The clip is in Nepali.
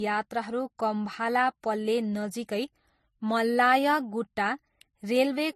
यात्राहरू कम्भालापल्ले नजिकै मल्ल्याय गुट्टा, रेलवे